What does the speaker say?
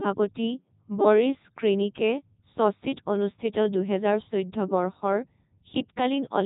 সভাপতি বৰিছ স্ক্ৰীনিকে ছ'ছিত অনুষ্ঠিত দুহেজাৰ চৈধ্য বৰ্ষৰ শীতকালীন